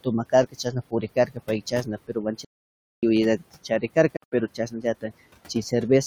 Tomakarka chashna purikkarka pay chashna pero manchañay yuyaktaka charik karka pero chasnallatak chay cerverzaka